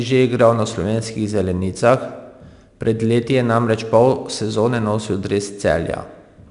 že igral na slovenskih zelenicah, pred leti je namreč pol sezone nosil dres Celja.